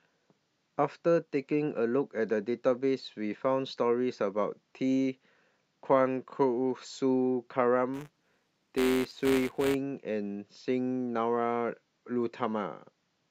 after taking A Look At The Database We found stories about T Kulasekaram Tay Seow Huah and Sang Lara Utama